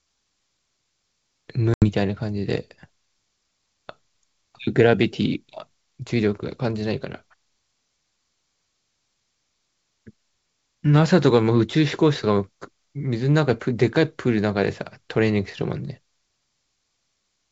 無みたいな感じで。グラビティ重力が感じないから。NASA とかも宇宙飛行士とかも、水の中でプ、でっかいプールの中でさ、トレーニングするもんね。